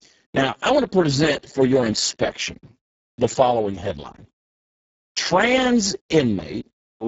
Now, I want to present for your inspection the following headline Trans inmate